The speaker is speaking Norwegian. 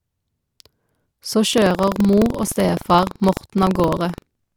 Så kjører mor og stefar Morten av gårde.